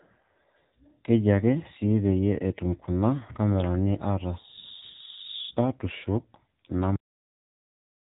Keji ake sii peyie etum kuna kamerani aatusuk namba